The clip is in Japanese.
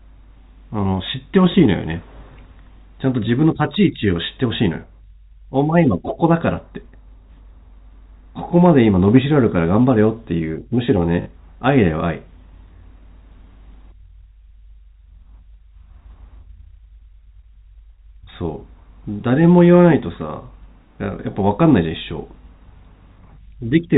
あの、知ってほしいのよね。ちゃんと自分の立ち位置を知ってほしいのよ。お前今ここだからって。ここまで今伸びしろあるから頑張れよっていう。むしろね、愛だよ、愛。そう。誰も言わないとさ、ややっぱ分かんないじゃん、一生。できて